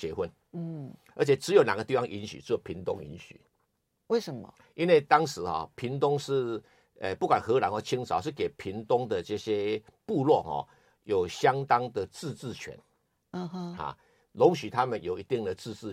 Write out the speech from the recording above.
结婚，嗯，而且只有哪个地方允许，只有屏东允许，为什么？因为当时哈屏东是，呃，不管荷兰或清朝是给屏东的这些部落哈有相当的自治权，嗯哼，啊，容许他们有一定的自治